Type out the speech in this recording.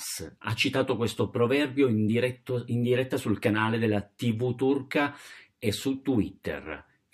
Ha citato questo proverbio in, diretto, in diretta sul canale della TV turca e su Twitter.